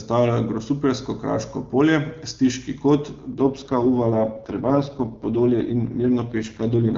sestavljajo Grosupeljsko kraško polje, Stiški kot, Dobska uvala, Trebanjsko podolje in Mirnopeška dolina.